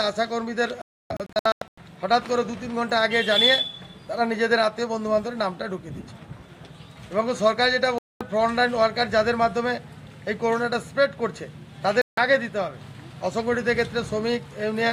আশাকর্মীদের তারা হঠাৎ করে দু তিন ঘন্টা আগে জানিয়ে তারা নিজেদের আত্মীয় বন্ধুবান্ধবের নামটা ঢুকিয়ে দিচ্ছে এবং সরকার যেটা ফ্রন্টলাইন ওয়ার্কার যাদের মাধ্যমে এই করোনাটা স্প্রেড করছে তাদেরকে আগে দিতে হবে অসংগঠিত ক্ষেত্রে শ্রমিক ইউনিয়ন